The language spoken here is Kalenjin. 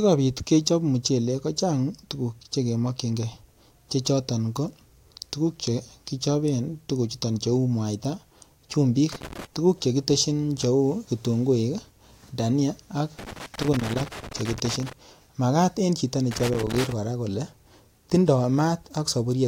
asigopit kechop mchelek kechopen tugun cheuu mwaita chumbik ak alak chechak ak